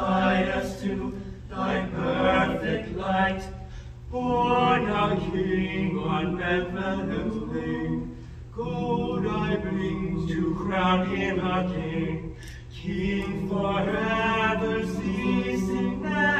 to thy perfect light. Born a king on Bethlehem's plain, gold I bring to crown him again. King forever, ceasing